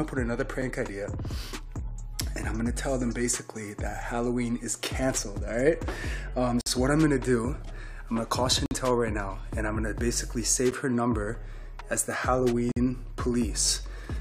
up with another prank idea. And I'm gonna tell them basically that Halloween is canceled, all right? Um, so what I'm gonna do, I'm gonna call Chantel right now and I'm gonna basically save her number as the Halloween police.